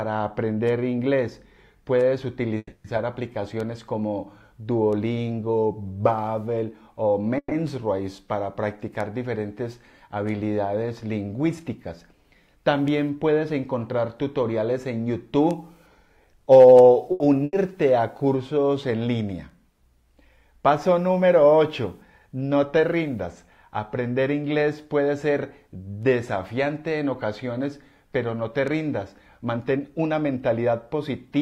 para aprender inglés. Puedes utilizar aplicaciones como Duolingo, Babel o Mensroice para practicar diferentes habilidades lingüísticas. También puedes encontrar tutoriales en YouTube o unirte a cursos en línea. Paso número 8. No te rindas. Aprender inglés puede ser desafiante en ocasiones, pero no te rindas. Mantén una mentalidad positiva